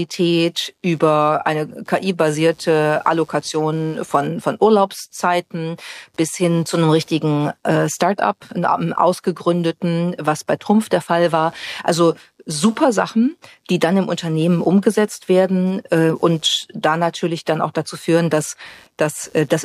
Meetingqualität über eine KI-basierte Allokation von, von Urlaubszeiten bis hin zu einem richtigen äh, Start-up, einem ausgegründeten, was bei Trumpf der Fall war. Also super Sachen, die dann im Unternehmen umgesetzt werden äh, und da natürlich dann auch dazu führen, dass dass äh, das